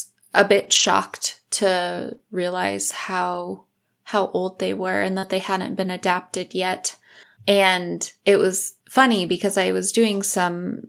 a bit shocked to realize how, how old they were and that they hadn't been adapted yet. And it was funny because I was doing some